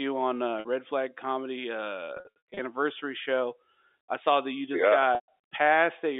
you on uh, Red Flag Comedy uh, anniversary show. I saw that you just yeah. got passed at